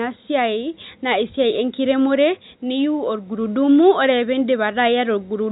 siai na esiai enkiremore niyeu orgurudumu, ore pedip ata iyata orgurudumu